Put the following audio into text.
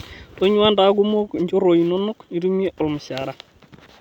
Tonyua ntaa kumok nchorroi inonok nitumie olmshaara